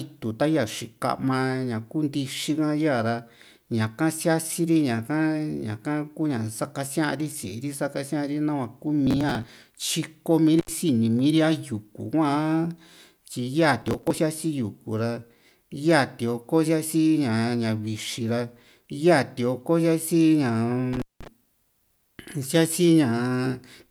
itu ta yaa xikama ña´a kuu ndixi ha ya´ra ñaka sia´si ri ña´ka ña´ka kuu ña sakasíari sée ri sakasíari nahua kuu mia tyiko mii´ri a sini mii´ri a yuku hua´a ya tioko sia´si yuku ra ya tioko sia´si ñá ña vixi ra yaa tioko sia´si ñaa-m sia´si ñaa